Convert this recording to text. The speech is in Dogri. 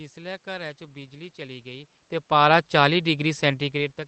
जिसलै घरै च बिजली चली गेई ते पारा चालीं डिग्री सैंटीग्रेड